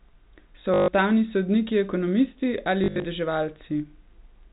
So ustavni sodniki ekonomisti ali vedeževalci?